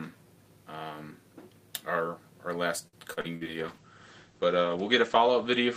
um, our, our last cutting video. But uh, we'll get a follow-up video